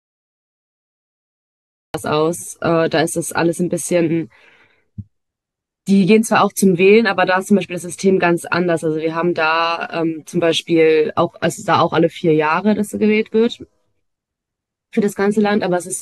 anders aus. Äh, da ist das alles ein bisschen, die gehen zwar auch zum Wählen, aber da ist zum Beispiel das System ganz anders. Also wir haben da ähm, zum Beispiel auch, also da auch alle vier Jahre, dass gewählt wird für das ganze Land, aber es ist